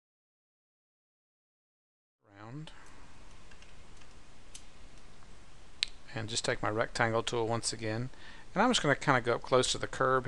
So if I bring this around and just take my rectangle tool once again and I'm just going to kind of go up close to the curb